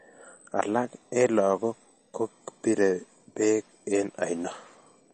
alak eng' lagok ko birei beek eng aino